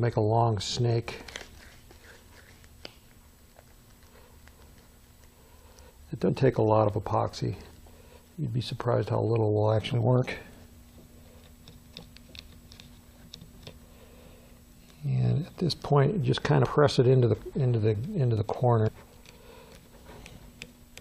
make a long snake. It doesn't take a lot of epoxy. You'd be surprised how little will actually work. And at this point, just kind press it into the into the into the corner.